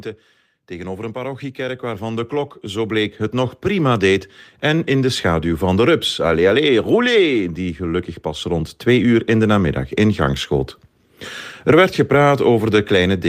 Tegenover een parochiekerk waarvan de klok, zo bleek, het nog prima deed. En in de schaduw van de rups, allez allez, roulez, die gelukkig pas rond twee uur in de namiddag in gang schoot. Er werd gepraat over de kleine